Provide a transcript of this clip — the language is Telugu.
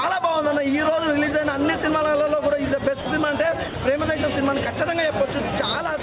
చాలా బాగుందన్న ఈ రోజు రిలీజ్ అయిన అన్ని సినిమాలలో కూడా ఈజ్ ద బెస్ట్ సినిమా అంటే ప్రేమదేశం సినిమాని ఖచ్చితంగా చెప్పొచ్చు చాలా